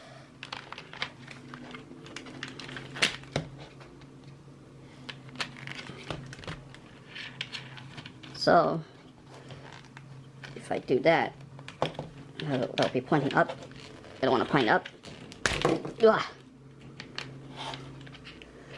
So, if I do that, that'll be pointing up. I don't want to point up. Ugh.